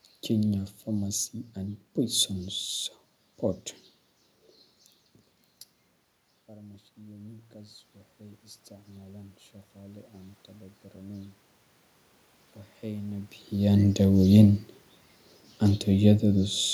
Kenya Pharmacy and Poisons Board. Farmashiyooyinkaas waxay isticmaalaan shaqaale aan tababaran, waxayna bixiyaan dawooyin aan tayadoodu